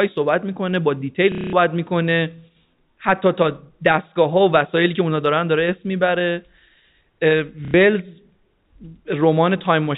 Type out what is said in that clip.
صحبت میکنه با دیتیل صحبت میکنه حتی تا دستگاه ها و وسایلی که اونا دارن داره اسم میبره ولز رمان تایم ماشین